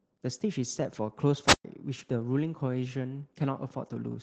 the stage is set for a close fight which the ruling coalition cannot afford to lose